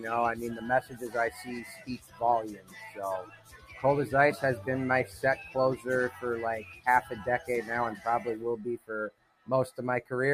know, I mean, the messages I see speak volumes. So, Cold as Ice has been my set closer for like half a decade now and probably will be for most of my career,